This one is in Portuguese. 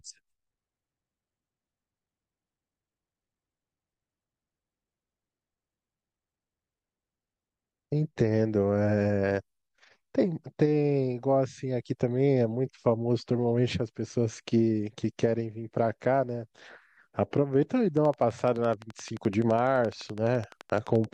Entendo, é... Tem, tem, igual assim, aqui também é muito famoso, normalmente as pessoas que, que querem vir para cá, né? Aproveita e dá uma passada na 25 de março, né? A comprar